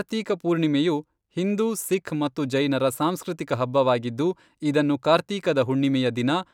ಕಾರ್ತೀಕ ಪೂರ್ಣಿಮೆಯು ಹಿಂದೂ, ಸಿಖ್ ಮತ್ತು ಜೈನರ ಸಾಂಸ್ಕೃತಿಕ ಹಬ್ಬವಾಗಿದ್ದು, ಇದನ್ನು ಕಾರ್ತೀಕದ ಹುಣ್ಣಿಮೆಯ ದಿನ